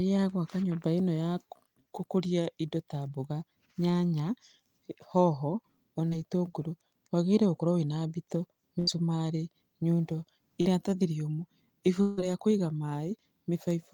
gwaka nyũmba ĩno ya gũkũria indo ta mboga, nyanya, hoho, ona itũngũrũ, wagĩrĩirũo gũkorwo wĩna mbito, mĩcumarĩ, nyundo iratathi rĩũmũ, ibuba rĩa kũiga maĩ, mĩbaibũ